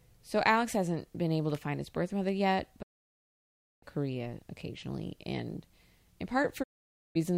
So Alex hasn't been able to find his birth mother yet, Korea occasionally and in part for reasons